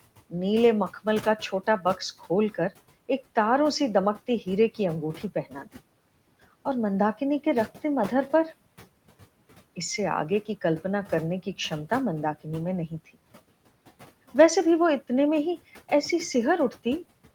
नीले मखमल का छोटा बक्स खोलकर एक तारों सी दमकती हीरे की अंगूठी पहना दी और मंदाकिनी के रक्त मधर पर इससे आगे की कल्पना करने की क्षमता मंदाकिनी में नहीं थी वैसे भी वो इतने में ही ऐसी सिहर उठती